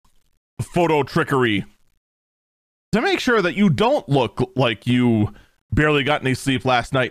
photo trickery to make sure that you don't look like you barely got any sleep last night